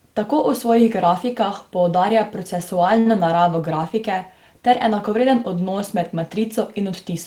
Tako v svojih grafikah poudarja procesualno naravo grafike ter enakovreden odnos med matrico in odtisom.